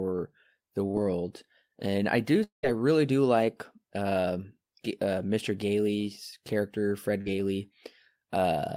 for the world. And I do I really do like uh, uh, Mr. Gailey's character, Fred Gailey. Uh,